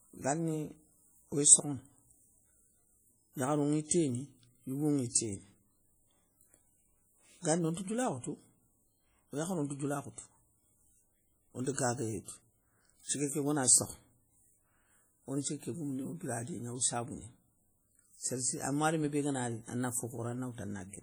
gani oy sokhono, yakharou ŋi téni, yigou ŋi téni, gani onta djoulakhou tou, o yakharou nta djoulakhou tou, onta gaguéyé tou, tiga ké ogana sokho. one tiga ké gomoundino biradi gna ossabouné, sér siré an ma rémé bé gana ri ana fo khoro ana woutou ana kinéy,